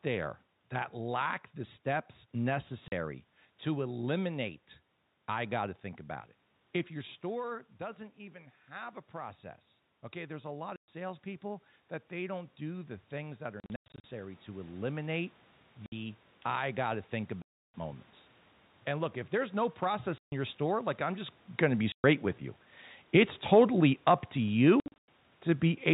there that lack the steps necessary to eliminate, I got to think about it. If your store doesn't even have a process, okay, there's a lot salespeople that they don't do the things that are necessary to eliminate the I got to think about moments. And look, if there's no process your store, like I'm just going to be straight with you, it's totally up to you to be